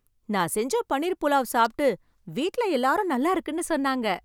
நான் செஞ்ச பன்னீர் புலாவ் சாப்பிட்டு வீட்ல எல்லாரும் நல்லா இருக்குன்னு சொன்னாங்க.